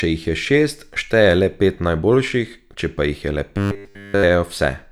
Če jih je šest, šteje le pet najboljših, če pa jih je le pet, štejejo vse.